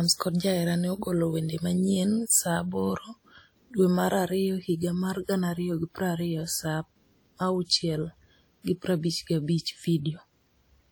kod jaherane ogolo wende manyien, Saa 2,0020 dwe mar ariyo higa mar 2020 saa 0:55 Video,